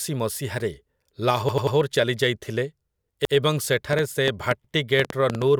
ମସିହାରେ ଲାହୋର୍ ଚାଲି ଯାଇଥିଲେ ଏବଂ ସେଠାରେ ସେ ଭାଟି ଗେଟ୍‌ର ନୂର୍ ମହଲ୍ଲାରେ